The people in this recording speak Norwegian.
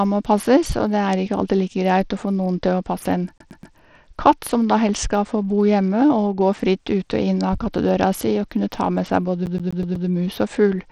må passes, og det er ikke alltid like greit å få noen til å passe en katt som da helst skal få bo hjemme og gå fritt ut og inn av kattedøra si og kunne ta med seg både mus og fugl